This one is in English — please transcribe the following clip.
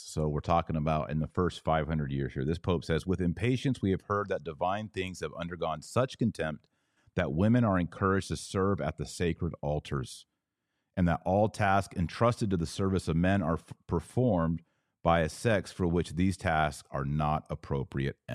So we're talking about in the first 500 years here. This pope says, With impatience, we have heard that divine things have undergone such contempt that women are encouraged to serve at the sacred altars, and that all tasks entrusted to the service of men are f- performed by a sex for which these tasks are not appropriate.